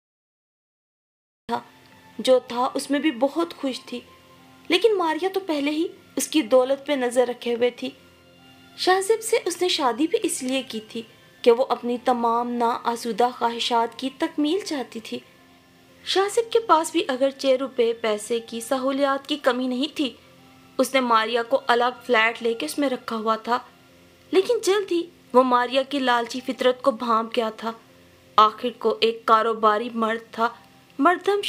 था जो था उसमें भी बहुत खुश थी लेकिन मारिया तो पहले ही उसकी दौलत पे नज़र रखे हुए थी शाहजेब से उसने शादी भी इसलिए की थी कि वो अपनी तमाम ना आसुदा ख्वाहिशात की तकमील चाहती थी शाहजेब के पास भी अगर रुपये पैसे की सहूलियात की कमी नहीं थी उसने मारिया को अलग फ्लैट लेके उसमें रखा हुआ था लेकिन जल्द ही वो मारिया की लालची फितरत को भांप गया था आखिर को एक कारोबारी मर्द था मर्दम